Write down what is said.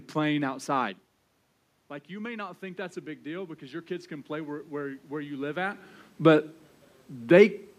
playing outside. Like you may not think that's a big deal because your kids can play where, where, where you live at, but they